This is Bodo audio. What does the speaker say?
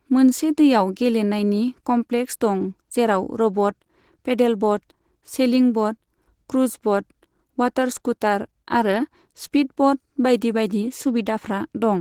मोनसे दैआव गेलेनायनि कम्प्लेक्स दं जेराव row boat, pedal boat, sailing boat, cruise boat, water scooter आरो स्पिड बट बायदि बायदि सुबिदाफ्रा दं।